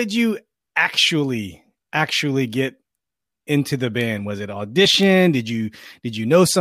did you actually actually get into the band? Was it audition? Did you did you know